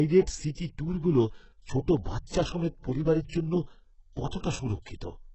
Guided city ট্যুরগুলো ছোট বাচ্চা সমেত পরিবারের জন্য কতটা সুরক্ষিত?